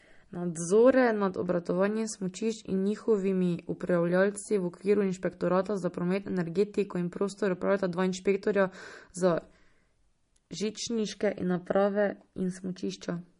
Nadzore nad obratovanjem smučišč in njihovimi upravljavci v okviru inšpektorata za promet, energetiko in prostor opravljata dva inšpektorja za žičniške naprave in smučišča.